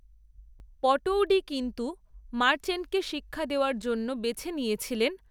পটৌডি কিন্ত্ত মার্চেন্টকে শিক্ষা দেওয়ার জন্য বেছে নিয়েছিলেন